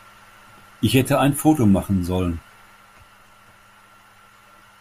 Ich hätte ein Foto machen sollen.